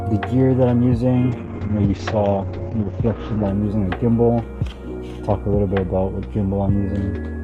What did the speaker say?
the gear that I'm using. I know you saw the reflection that I'm using a gimbal talk a little bit about what gimbal I'm using.